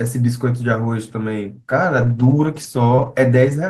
esse biscoito de arroz também. Cara, dura que só, é 10